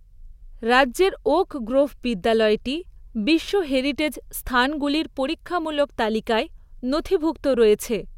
রাজ্যের Oak Grove বিদ্যালয়টি বিশ্ব হেরিটেজ স্থানগুলির পরীক্ষামূলক তালিকায় নথিভুক্ত রয়েছে।